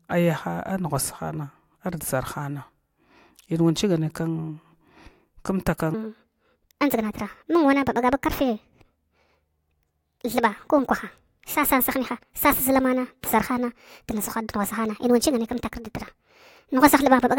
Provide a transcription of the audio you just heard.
yahana ungwasan anda ʒarhana mwan ching nai kum tasa andʒgnatra mung wan ba bagabag karfe, thuba ko ukwaha sasan sa hinayaha sasa ʒulamana na dʒarhana dun ungwasa han in wan ching nay kum takran naiditra ungwasan thaba ba